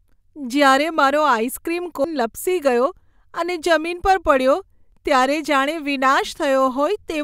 જ્યારે મારો ice cream cone લપસી ગયો અને જમીન પર પડ્યો ત્યારે જાણે વિનાશ થયો હોય